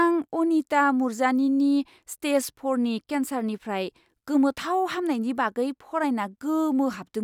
आं अनिता मुरजानीनि स्टेज फ'र नि केन्सारनिफ्राय गोमोथाव हामनायनि बागै फरायना गोमोहाबदोंमोन!